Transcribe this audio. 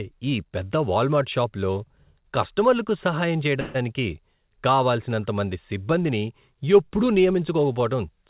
ఈ పెద్ద వాల్మార్ట్ షాపులో కస్టమర్లకు సహాయం చేయడానికి కావలసినంతమంది సిబ్బందిని ఎప్పుడూ నియమించుకోకపోవటం